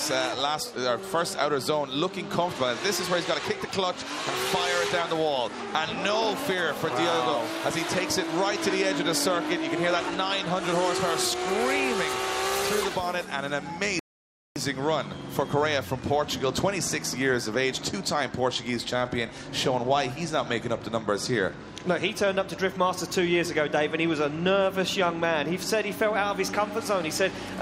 uh, last, uh, first outer zone, looking comfortable, this is where he's got to kick the clutch and fire it down the wall. And no fear for wow. Diego as he takes it right to the edge of the circuit. You can hear that 900 horsepower screaming through the bonnet and an amazing run for Correia from Portugal. 26 years of age, two-time Portuguese champion, showing why he's not making up the numbers here. No, he turned up to Drift Masters two years ago, Dave, and he was a nervous young man. He said he felt out of his comfort zone. He said,